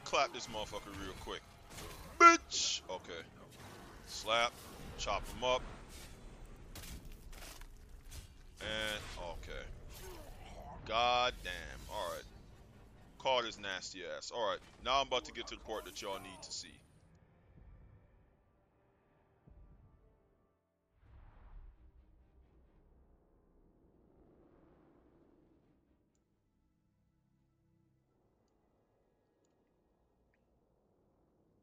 clap this motherfucker real quick. Bitch! Okay. Slap. Chop him up. And, okay. God damn. Alright. Carter's nasty ass. Alright, now I'm about to get to the part that y'all need to see.